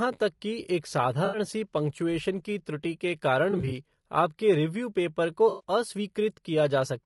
तक कि एक साधारण सी पंक्चुएशन की त्रुटि के कारण भी आपके रिव्यू पेपर को अस्वीकृत किया जा